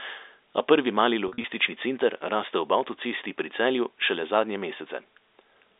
A prvi mali logistični center raste ob avtocesti pri Celju šele zadnje mesece.